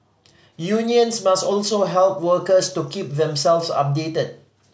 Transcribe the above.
unions must also help workers to keep themselves updated